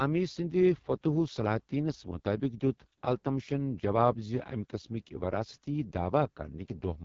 اِسامی سٕنٛدِ فتوح الصلاتینَس مُطٲبِق دِیُوت التمشَن جواب زِ اَمہِ قسٕمٕکہِ وَراثتی دعوٕا کرنٕکہِ دۄہ